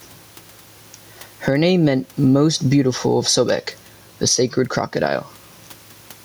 Her name meant "most beautiful of Sobek", the sacred crocodile.